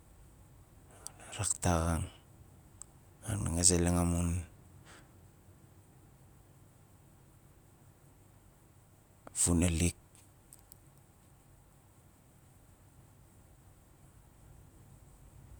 raktakxaan zeleng amun funalik